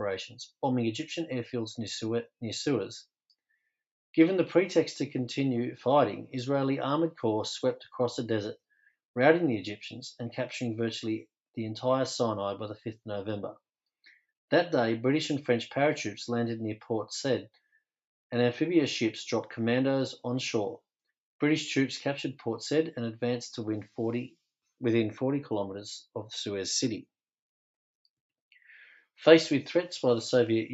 operations, bombing Egyptian airfields near Suez. Given the pretext to continue fighting, Israeli armoured corps swept across the desert, routing the Egyptians and capturing virtually the entire Sinai by the 5th November. That day, British and French paratroops landed near Port Said, and amphibious ships dropped commandos on shore. British troops captured Port Said and advanced to win 40, within 40 kilometres of Suez City. Faced with threats by the Soviet